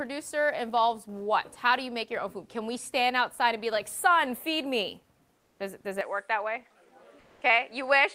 producer involves what? How do you make your own food? Can we stand outside and be like, sun, feed me? Does it, does it work that way? Okay, you wish that